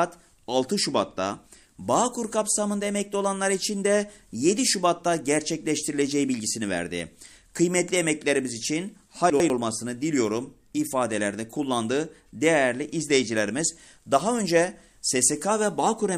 6 Şubat'ta, Bağkur kapsamında emekli olanlar için de 7 Şubat'ta gerçekleştirileceği bilgisini verdi. Kıymetli emeklerimiz için hayırlı olmasını diliyorum ifadelerini kullandı değerli izleyicilerimiz. Daha önce SSK ve Bağkur